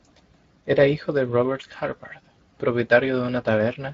Era hijo de Robert Harvard, propietario de una taberna